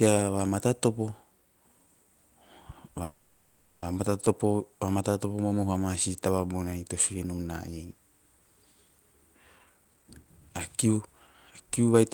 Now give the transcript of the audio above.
tea va matatopo amasi taba bonai to sue nom na iei, a kiu - a kiu vai